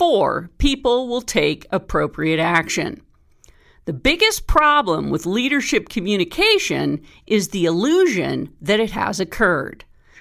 4. People will take appropriate action. The biggest problem with leadership communication is the illusion that it has occurred.